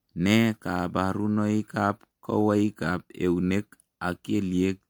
Nee kabarunoikab kowoikab eunek ak kelyek